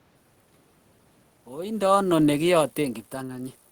kainde ano ne kiyate kiptang'anyit